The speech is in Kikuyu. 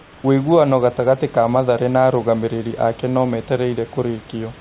Wĩiguano gatagatĩ ka Mathare na arũgamĩrĩri ake no metereire kũrĩkio.